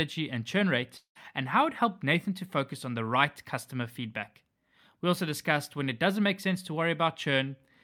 strategy and churn rate, and how it helped Nathan to focus on the right customer feedback. We also discussed when it doesn't make sense to worry about churn,